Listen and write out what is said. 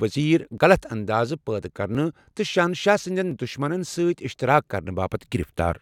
وزیر غلط اندازٕ پٲدٕ كرنہٕ تہٕ شہنشاہ سٕندٮ۪ن دُشمنن سۭتۍ اِشتعراق كرنہٕ باپتھ گِرِفتار۔